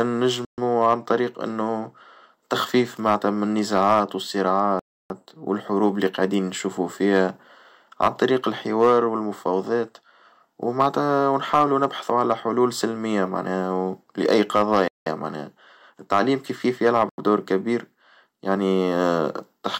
نجمو عن طريق إنو تخفيف ما تم النزاعات والصراعات والحروب اللي قاعدين نشوفو فيها عن طريق الحوار والمفاوضات ومعنتها ونحاولو نبحثو على حلول سلمية معناها ولأي قضايا معناها التعليم كيف كيف يلعب دور كبير يعني تحقيق